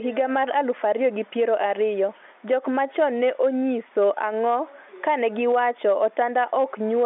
higa mar aluf ariyo gi piero ariyo . jok machon ne onyiso ang'o kane giwachoni otanda ok nyuol